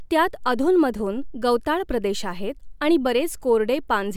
त्यात अधुनमधून गवताळ प्रदेश आहेत आणि बरेच कोरडे पानझडी